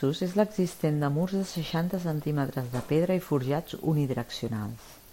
és l'existent de murs de seixanta centímetres de pedra i forjats unidireccionals.